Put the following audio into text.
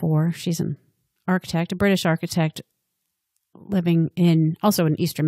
four. She's an architect, a British architect living in also in eastern